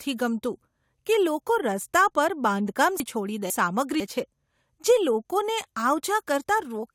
નથી ગમતું કે લોકો રસ્તા પર બાંધકામ સામગ્રી છોડી દે છે, જે લોકોને આવ જા કરતાં રોકે